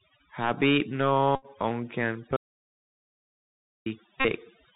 Habib Noh Ong Kian Peng See Teck